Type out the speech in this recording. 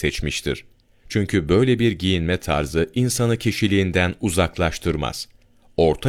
seçmiştir. Çünkü böyle bir giyinme tarzı insanı kişiliğinden uzaklaştırmaz. Orta